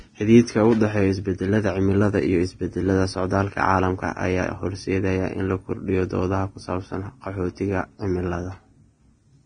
Xidhiidhka u dhexeeya isbeddelka cimilada iyo isbeddellada socdaalka caalamiga ah ayaa horseedaya in la kordhiyo doodaha ku saabsan qaxootiga cimilada.